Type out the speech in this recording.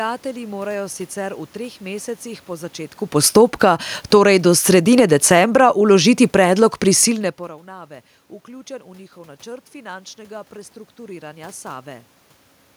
Predlagatelji morajo sicer v treh mesecih po začetku postopka, torej do sredine decembra, vložiti predlog prisilne poravnave, vključen v njihov načrt finančnega prestrukturiranja Save.